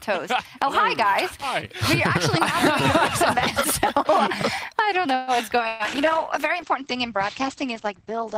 toes. Oh, hi guys. Hi. We're actually not I don't know what's going on. You know, a very important thing in broadcasting is like build